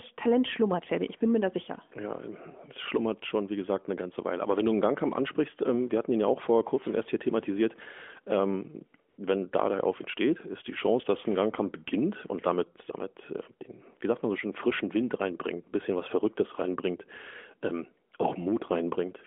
Talent schlummert, Fabi, ich bin mir da sicher. Ja, es schlummert schon, wie gesagt, eine ganze Weile. Aber wenn du einen Gangkampf ansprichst, ähm, wir hatten ihn ja auch vor kurzem erst hier thematisiert, ähm, wenn da auf ihn steht, ist die Chance, dass ein Gangkampf beginnt und damit, damit äh, den, wie sagt man so schön, frischen Wind reinbringt, ein bisschen was Verrücktes reinbringt, ähm, auch Mut reinbringt.